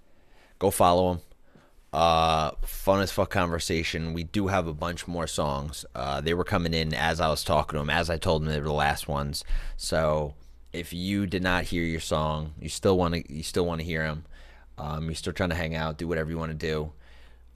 Go follow him. Uh, fun as fuck conversation. We do have a bunch more songs. Uh, they were coming in as I was talking to them. As I told them, they were the last ones. So if you did not hear your song, you still want to you still want to hear them. Um, you're still trying to hang out, do whatever you want to do.